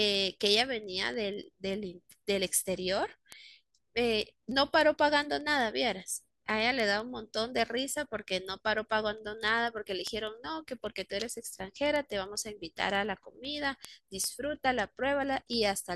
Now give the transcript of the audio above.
eh, que ella venía del, del, in- del exterior, eh, no paró pagando nada, vieras. A ella le da un montón de risa porque no paró pagando nada, porque le dijeron, no, que porque tú eres extranjera, te vamos a invitar a la comida, disfrútala, pruébala, y hasta